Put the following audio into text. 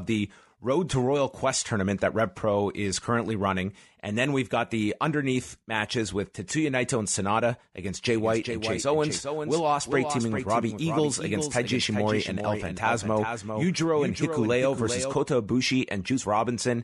the Road to Royal Quest tournament that Rev Pro is currently running. And then we've got the underneath matches with Tetsuya Naito and Sanada against Jay White and Chase Owens, Will Ospreay teaming with Robbie Eagles against Taiji Shimori and El Phantasmo, Yujiro and Hikuleo versus Kota Ibushi and Juice Robinson,